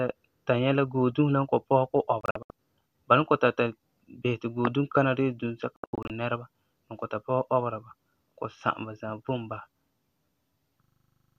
ta nyɛ la goo dusi la kɔ'ɔm pɔsɛ kɔ'ɔm ɔbera ba. Ba ni kɔ'ɔm ta ta bisɛ ti goo-dunkana de la dunsɛka n oberi nɛreba, ni kɔ'ɔm ta pɔsɛ ɔbera ba, kɔ'ɔm sa'am ba za'a vom basɛ.